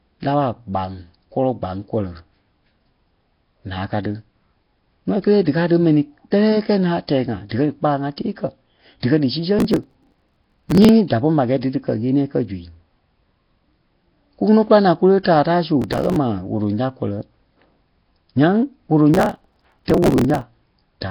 ti láa ɓa gbaŋ kɔ̀lɔ gbaŋ kɔlɔ ǹáa kaa ti. Nûa kélee di kaa dímɛni lɛlɛɛ kɛ̂i naa a tɛɛ ŋa dikɛ dí kpalaŋ ŋa tii kɛ, dikɛ di sii sɛŋ si nyii da pɔ̂ri ma a gɛɛ dí di kɛ-ɣeniɛi kɛ zui. Ku ŋɔnɔ kula naa kú lí taai da su da kɛ́ ma woleŋ-ya kɔlɔ. Nyaŋ woleŋ ya díyɛɛ woleŋ ya daai